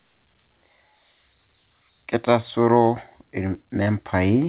Kitaasuro irmembai